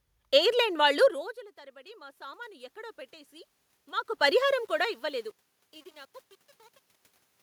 Airline వాళ్ళు రోజుల తరబడి మా సామాను ఎక్కడో పెట్టేసి, మాకు పరిహారం కూడా ఇవ్వలేదు, ఇది నాకు పిచ్చి కోపం తెప్పించింది.